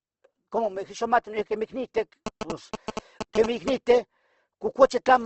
como mihxmateh como icniteh, quemeh icniteh. cucuchi tlamach,